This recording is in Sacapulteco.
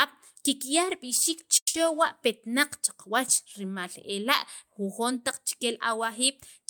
kikya' rib'ixiik chewa' petnaq cha qawach rimal ela' jujon taq che awajiib'